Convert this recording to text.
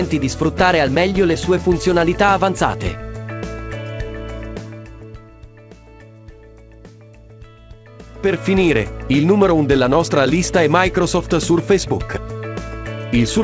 di sfruttare al meglio le sue funzionalità avanzate. per finire, il numero 1 della nostra lista è Microsoft Sur Facebook. Il Sur